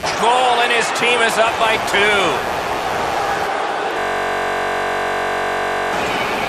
team is up by two.